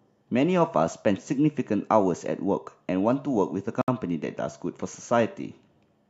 many of us spend significant hours at work and want to work with a company that does good for society